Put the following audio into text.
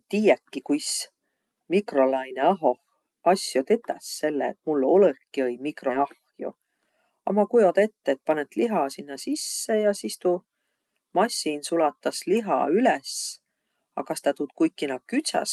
tiiäkiq, kuis mikrolainõahoh asjo tetäs, selle et mul olõki-õiq mikrolainõahjo. A ma kujoda ette, et panõt liha sinnäq sisse ja sis tuu massin sulatas liha üles. A kas tä tuud kuikina küdsäs